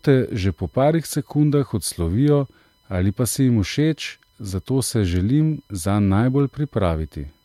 te že po parih sekundah odslovijo ali pa si jim všeč, zato se želim zanj najbolj pripraviti.